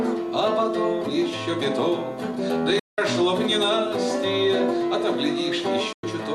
пяток, еще пяток, Да и прошло б ненастье, а там глядишь, еще чуток,